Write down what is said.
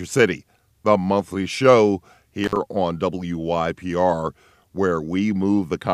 City, the monthly show here on WYPR, where we move the